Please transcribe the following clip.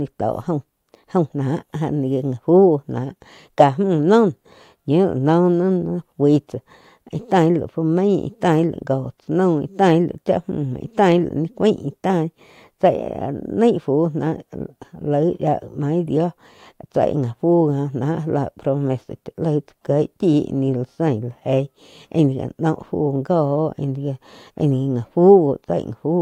tó jaum. Jaum ná ni la fu náh ká múh noh chiun noh ni fui tsáa íh taí laig fu maí íh taig lai go tsá naum íh taig laig cha mú íh taig laig ni cuáin íh tain tsé naih fui ná láig yá gi maig dio cheih ga fu náh já lá áh promesa chá laig chá kieh chí ní la zein la eih íh jáh noh fu gó íh gá fu chaí gu